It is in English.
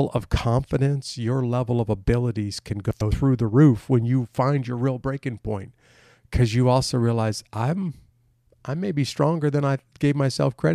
of confidence, your level of abilities can go through the roof when you find your real breaking point. Cause you also realize I'm I may be stronger than I gave myself credit